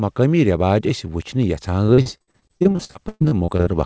مقٲمی رِواج أسۍ وُچھنہِ یژھان ٲسۍ تِم سپٕد نہٕ مُقررٕ